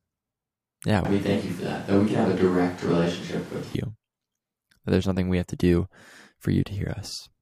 yeah, we thank you for that, that we can have a direct relationship with you, that there's nothing we have to do for you to hear us.